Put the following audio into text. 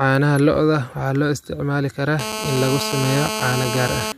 Caanaha lo'da waxaa loo isticmaali karaa in lagu sameeyo caano gaar ah.